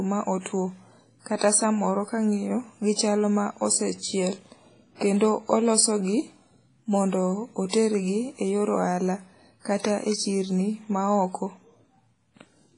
ma otwo, kata sa moro ka angíyo, gichal ma osechiel. Kendo olosogi mondo otergi e yor ohala. Kata e chirni ma oko.